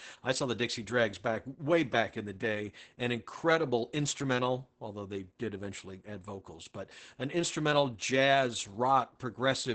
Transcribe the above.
I saw the Dixie Dregs back way back in the day. An incredible instrumental, although they did eventually add vocals, but an instrumental jazz rock progressive